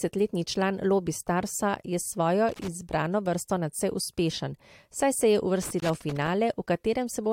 član Lobi Starsa je s svojo izbrano vrsto nadvse uspešen, saj se je uvrstila v finale, v katerem se bo